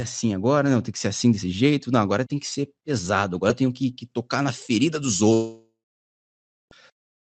assim agora, não, tem que ser assim desse jeito, não, agora tem que ser pesado, agora eu tenho que, que tocar na ferida dos outros,